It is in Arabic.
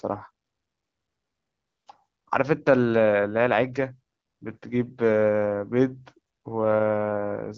الصراحه عارف انت ال- اللي هي العجه بتجيب آه، بيض وزي